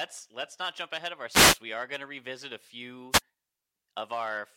let's let's not jump ahead of ourselves. We are going to revisit a few of our